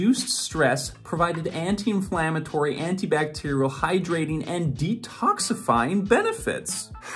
stress, provided anti-inflammatory, antibacterial, hydrating, and detoxifying benefits.